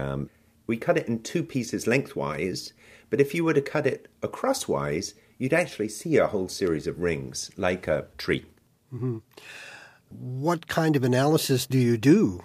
Um, we cut it in two pieces lengthwise, but if you were to cut it acrosswise, you'd actually see a whole series of rings, like a tree. Mm-hmm. What kind of analysis do you do